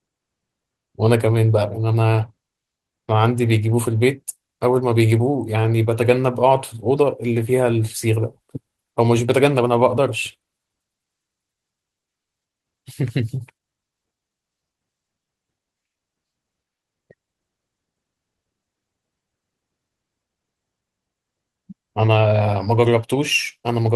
وانا كمان بقى يعني انا انا عندي بيجيبوه في البيت اول ما بيجيبوه يعني بتجنب اقعد في الاوضه اللي فيها الفسيخ ده او مش بتجنب انا ما بقدرش انا ما جربتوش انا ما